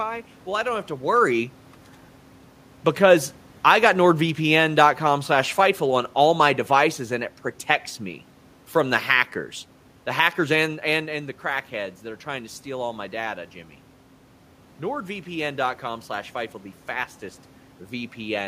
Well, I don't have to worry because I got nordvpn.com slash fightful on all my devices and it protects me from the hackers. The hackers and and and the crackheads that are trying to steal all my data, Jimmy. NordVPN.com slash Fightful, the fastest VPN